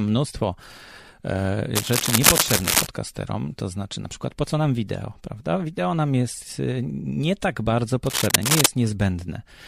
mnóstwo E, rzeczy niepotrzebnych podcasterom, to znaczy na przykład po co nam wideo, prawda? Wideo nam jest e, nie tak bardzo potrzebne, nie jest niezbędne